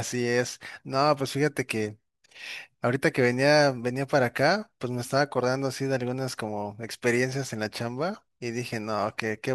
así es. No, pues fíjate que Ahorita que venía, venía para acá, pues me estaba acordando así de algunas como experiencias en la chamba y dije, no, que qué